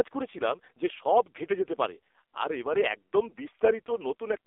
করেছিলাম যে সব ঘেঁটে যেতে পারে আর এবারে একদম বিস্তারিত, নতুন একটা